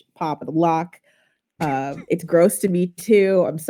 pop, and lock. Um, it's gross to me too. I'm